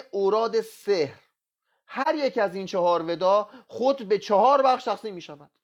اوراد سحر هر یک از این چهار ودا خود به چهار بخش تقسیم می شود